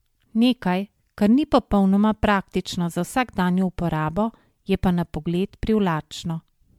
Nekaj, kar ni popolnoma praktično za vsakdanjo uporabo, je pa na pogled privlačno.